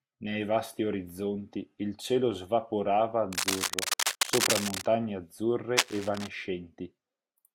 Nei vasti orizzonti il cielo svaporava azzurro sopra montagne azzurre evanescenti.